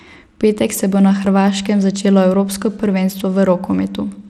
V petek se bo na Hrvaškem začelo evropsko prvenstvo v rokometu.